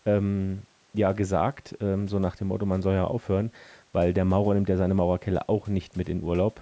ähm, ja gesagt, ähm, so nach dem Motto, man soll ja aufhören, weil der Maurer nimmt ja seine Mauerkelle auch nicht mit in Urlaub.